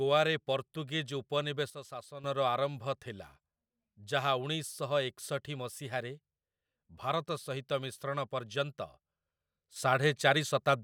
ଗୋଆରେ ପର୍ତ୍ତୁଗୀଜ ଉପନିବେଶ ଶାସନର ଆରମ୍ଭ ଥିଲା, ଯାହା ଉଣେଇଶ ଶହ ଏକଷଠି ମସିହାରେ ଭାରତ ସହିତ ମିଶ୍ରଣ ପର୍ଯ୍ୟନ୍ତ ସାଢ଼େ ଚାରି ଶତାବ୍ଦୀ